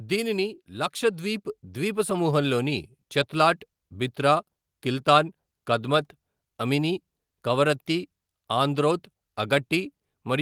దీనిని లక్షద్వీప్ ద్వీపసమూహంలోని చెత్లాట్, బిత్రా, కిల్తాన్, కద్మత్, అమిని, కవరత్తి, ఆంద్రోత్, అగట్టి